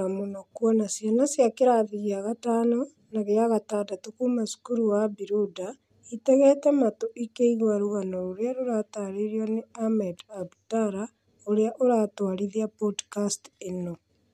mũno kuona ciana cia kĩrathi gĩa gatano na gĩa gatandatũ kuuma cukuru wa Birunda itegeete matũ ikĩigua rũgano rũrĩa rũtaarĩirio nĩ Ahmed Abdallah ũrĩa ũratwarithia podikasti ĩno.